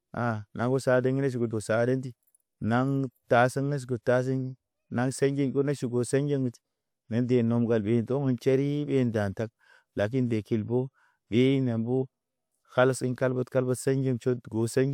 Ha̰, na o sado rḛʃ odo sa rḛnti, naŋ ta seŋ es go taziŋ na seŋge gona ʃugu seŋgeŋ ti. Me de nɔm ŋgal be do̰ tʃeri ɓe nda tag. Lakin de kil bo, ɓee na mbo. Kalas ḭ kalbat kalbat sḭ njem tʃod ge go sḭ